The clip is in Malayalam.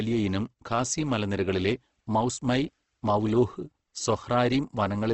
വലിയ ഇനം ഖാസി മലനിരകളിലെ മൗസ്മൈ, മവ്ംലുഹ്, സൊഹ്രാരിം വനങ്ങളിലാണ്